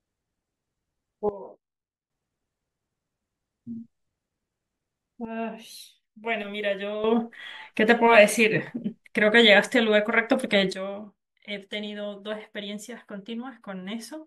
Ay, bueno, mira, yo, ¿qué te puedo decir? Creo que llegaste al lugar correcto porque yo he tenido dos experiencias continuas con eso